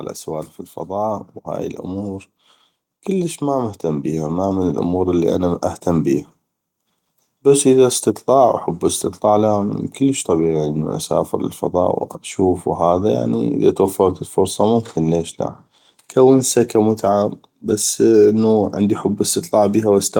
على سوالف الفضاء وهاي الامور كلش ما مهتم بيها ما من الامور اللي انا مهتم بيها بس اذا استطلاع وحب استطلاع كلش طبيعي اسافر واشوف وهذا يعني اذا توفرت الفرصه ليش لا كونسه كمتعه بس انو عندي حب استطلاع بيها واستقتل